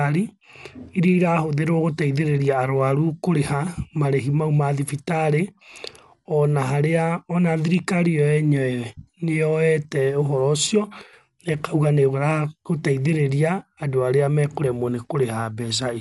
iria irahũthĩrwo gũteithĩrĩria arwarũ kũrĩha marĩhi maũ mathibitarĩ onaharĩa ona thirikari iyo yenyewe niyoete ũhoro ucio nekauga nĩugagũteithĩrĩria andũ arĩa mekũremwo nĩ kũrĩha mbeca